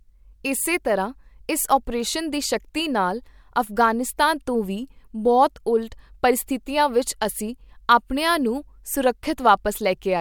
ਇਸੇ ਤਰ੍ਹਾਂ, ਇਸ ਅਪਰੇਸ਼ਨ ਦੀ ਸ਼ਕਤੀ ਨਾਲ, ਅਫ਼ਗ਼ਾਨਿਸਤਾਨ ਤੋਂ ਵੀ ਬਹੁਤ ਉਲਟ ਪਰਿਸਥਿਤੀਆਂ ਵਿੱਚ ਅਸੀਂ ਅਪਣਿਆਂ ਨੂੰ ਸੁਰੱਖਿਅਤ ਵਾਪਸ ਲੈ ਕੇ